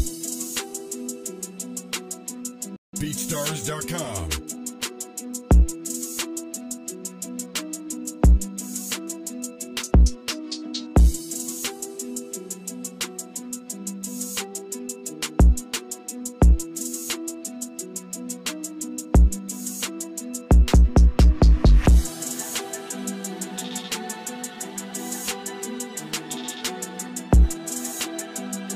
BeatStars.com.